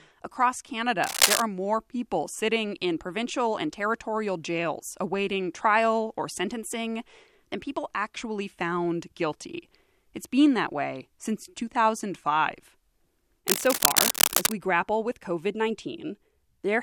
across Canada, there are more people sitting in provincial and territorial jails awaiting trial or sentencing than people actually found guilty. It's been that way since 2005. And so far, as we grapple with COVID 19, there